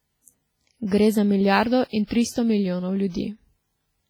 Gre za milijardo in tristo milijonov ljudi.